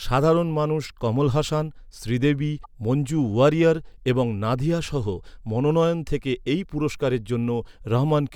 সাধারণ মানুষ কমল হাসান, শ্রীদেবী, মঞ্জু ওয়ারিয়র এবং নাধিয়া সহ মনোনয়ন থেকে এই পুরস্কারের জন্য রহমানকে